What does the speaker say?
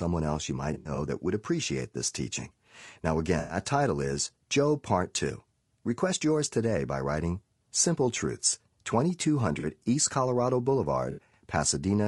someone else you might know that would appreciate this teaching. Now, again, that title is Job Part 2. Request yours today by writing Simple Truths, 2200 East Colorado Boulevard, Pasadena,